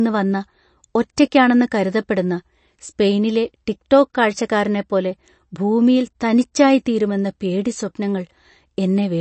നിന്ന് വന്ന, ഒറ്റയ്ക്കാണെന്ന് കരുതപ്പെടുന്ന, സ്പെയിനിലെ ടിക് ടോക്ക് കാഴ്ചക്കാരനെപ്പോലെ ഭൂമിയിൽ തനിച്ചായിത്തീരുമെന്ന പേടിസ്വപ്നങ്ങൾ എന്നേ